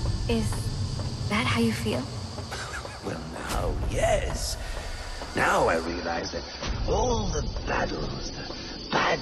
Is that how you feel? well, now, yes. Now I realize that all the battles, the bad